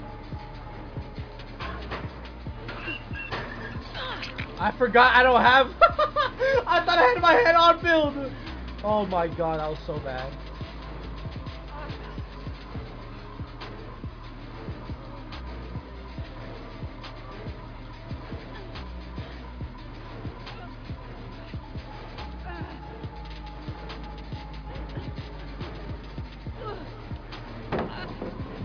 I forgot I don't have... I thought I had my head on build. Oh my god, that was so bad.